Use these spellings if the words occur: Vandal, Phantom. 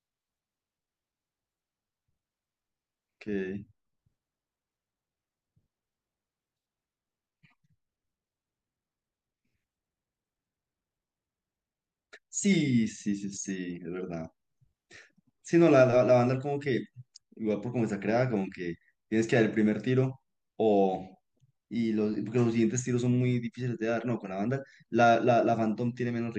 Que... Sí, sí, sí, sí, es verdad. Sí, no, la, la, la Vandal como que, igual por cómo está creada, como que tienes que dar el primer tiro o... Y los, porque los siguientes tiros son muy difíciles de dar, no, con la Vandal. La, la, la Phantom tiene menos